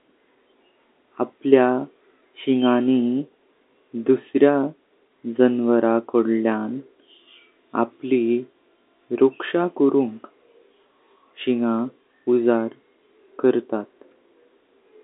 आपल्या शिंगांनी दुसऱ्या जनावरांकडल्यांव आपली रक्षण करण तेजोमय करतात।